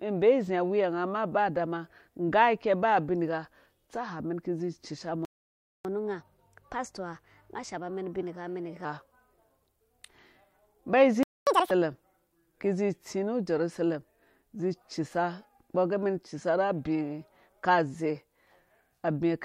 inbee izi awiyanga ma baa dama ngayi ikɛ ba ubingh utsa ha umɛn ki izi itsisa mɔ nu unga pasto ha unga asha umɛn ubingha umɛn igha unba izi ujeruselem izi icisa umbɔ age umɛn icisa ra abi kaze abi